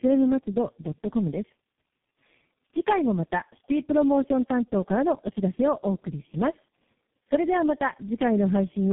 FM 松戸 .com です。次回もまたシティプロモーション担当からのお知らせをお送りします。それではまた次回の配信